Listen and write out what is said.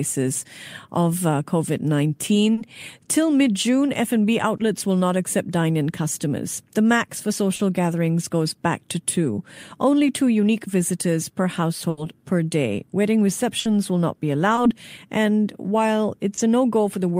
cases of uh, COVID-19. Till mid-June, F&B outlets will not accept dine-in customers. The max for social gatherings goes back to two. Only two unique visitors per household per day. Wedding receptions will not be allowed. And while it's a no-go for the